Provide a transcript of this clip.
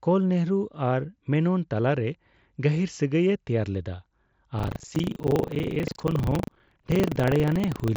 ᱠᱳᱞ ᱱᱮᱦᱮᱨᱩ ᱟᱨ ᱢᱮᱱᱚᱱ ᱛᱟᱞᱟᱨᱮ ᱜᱟᱹᱦᱤᱨ ᱥᱟᱹᱜᱟᱹᱭ ᱮ ᱛᱮᱭᱟᱨ ᱞᱮᱫᱟ ᱟᱨ ᱥᱤᱹ ᱳᱹᱮᱹ ᱮᱥᱼᱠᱷᱚᱱ ᱦᱚᱸ ᱰᱷᱮᱨ ᱫᱟᱲᱮᱭᱟᱱ ᱮ ᱦᱩᱭ